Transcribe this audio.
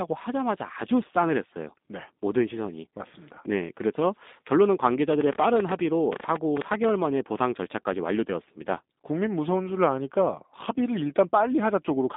하자마자 아주 싸늘했어요. 네. 모든 시선이. 맞습니다. 네. 그래서 결론은 관계자들의 빠른 합의로 사고 4개월 만에 보상 절차까지 완료되었습니다. 국민 무서운 줄 아니까 합의를 일단 빨리 하자 쪽으로